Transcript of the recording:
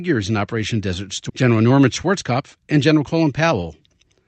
figures in Operation Desert Storm General Norman Schwarzkopf and General Colin Powell,